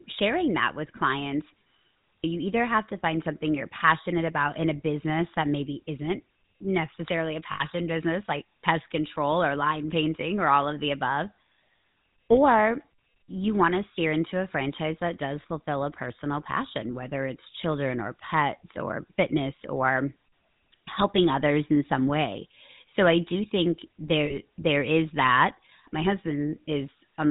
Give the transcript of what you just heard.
sharing that with clients, you either have to find something you're passionate about in a business that maybe isn't necessarily a passion business like pest control or line painting or all of the above, or you want to steer into a franchise that does fulfill a personal passion, whether it's children or pets or fitness or helping others in some way. So I do think there there is that my husband is on